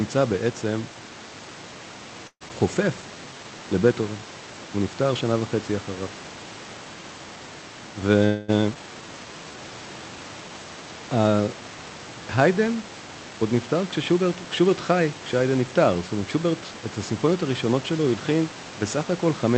נמצא בעצם חופף לבטהובן. הוא נפטר שנה וחצי אחריו. והיידן עוד נפטר כששוברט, כשוברט חי, כשהיידן נפטר. זאת אומרת, שוברט, את הסימפוניות הראשונות שלו הלחין בסך הכל חמש